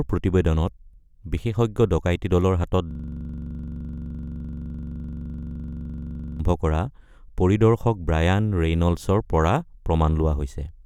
প্ৰতিবেদনত বিশেষজ্ঞ ডকাইতি দলৰ হাতত আৰম্ভ কৰা পৰিদৰ্শক ব্ৰায়ান ৰেইনল্ডছৰ পৰা প্ৰমাণ লোৱা হৈছে।